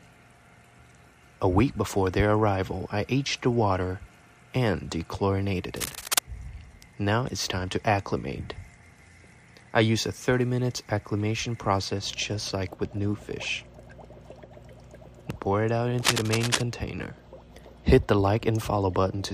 A week before their arrival, I aged the water and dechlorinated it. Now it's time to acclimate. I use a 30 minutes acclimation process just like with new fish. pour it out into the main container. Hit the like and follow button to